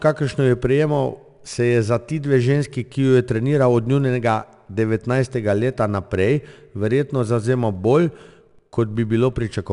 kakršno je prejemal, se je za tidve ženski, ki ju je treniral od njunega devetnajstega leta naprej, verjetno zavzemal bolj, kot bi bilo pričakovati